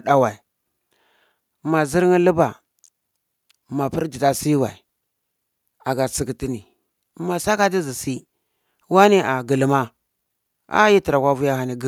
ɗa wəe ma zinnye liba, mapur jita si wəe aga sik tini, ma saka ti zi si, wane ah giluma? Ah yi tra kwa vi ahani